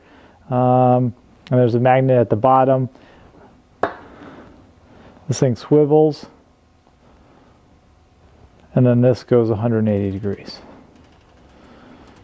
Um, and there's a magnet at the bottom. This thing swivels, and then this goes 180 degrees.